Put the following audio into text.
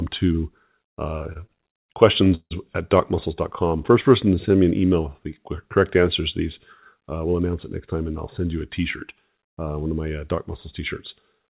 them to uh, questions at docmuscles.com. First person to send me an email with the correct answers to these, uh, we'll announce it next time and I'll send you a t shirt, uh, one of my uh, Doc Muscles t shirts.